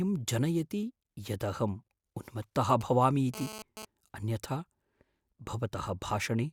जनयति यदहम् उन्मत्तः भवामि इति, अन्यथा, भवतः भाषणे